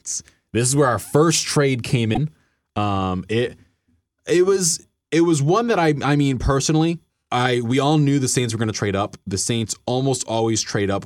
This is where our first trade came in. Um, it it was it was one that I I mean personally, I we all knew the Saints were going to trade up. The Saints almost always trade up